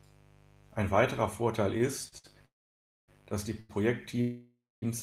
Ein weiterer Vorteil ist, dass die Projektteams